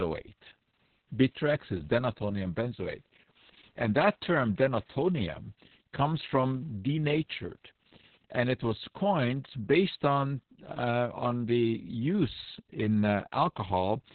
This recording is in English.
benzoate. Bitrex is denatonium benzoate. And that term, denatonium, comes from denatured. And it was coined based on, uh, on the use in uh, alcohol